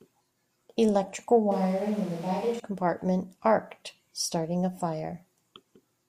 Electrical wiring in the baggage compartment arced, starting a fire.